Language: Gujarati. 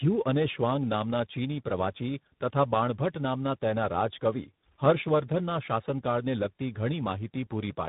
હ્યુ અને શ્વાંગ નામના ચીની પ્રવાસી તથા બાણભટ્ટ નામના તેના રાજકવિ હર્ષવર્ધનના શાસનકાળને લગતી ઘણી માહિતી પૂરી